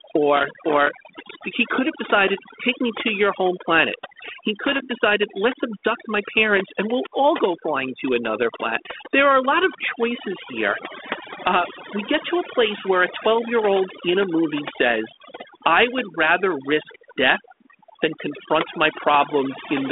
or or he could have decided, take me to your home planet. He could have decided, let's abduct my parents and we'll all go flying to another planet. There are a lot of choices here. Uh, we get to a place where a 12 year old in a movie says, I would rather risk death than confront my problems in